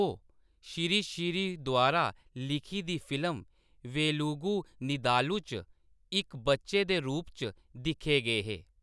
ओह्‌‌ श्री श्री द्वारा लिखी दी फिल्म वेलुगु नीदालु च इक बच्चे दे रूप च दिक्खे गे हे।